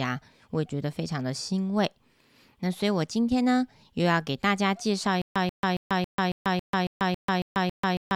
家，我也觉得非常的欣慰。那所以，我今天呢又要给大家介绍一